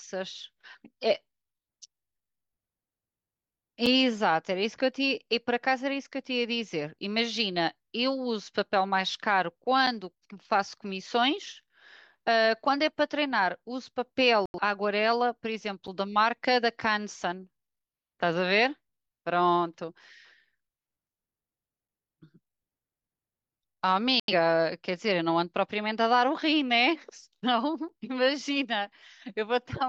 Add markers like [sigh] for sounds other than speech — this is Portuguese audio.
densas. É, exato, era isso que eu te, e por acaso era isso que eu te ia dizer. Imagina, eu uso papel mais caro quando faço comissões, ah, quando é para treinar, uso papel aguarela, por exemplo, da marca da Canson. Estás a ver? Pronto. Ah, amiga, quer dizer, eu não ando propriamente a dar o rim, né? [laughs] Senão, imagina, eu vou dar